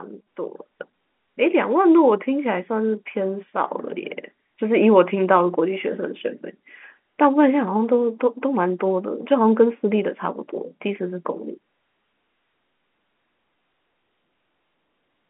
多的。诶，两万多我听起来算是偏少了耶，就是以我听到的国际学生的学费，大部分现在好像都都都蛮多的，就好像跟私立的差不多，即使是公立。